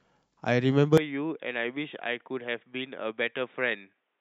I remember you and I wish I could have been a better friend